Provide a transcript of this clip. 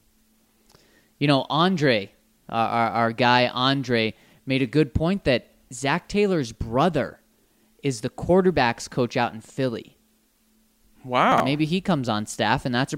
You know, Andre uh, our, our guy Andre, made a good point that Zac Taylor's brother is the quarterback's coach out in Philly. Wow. Maybe he comes on staff and that's a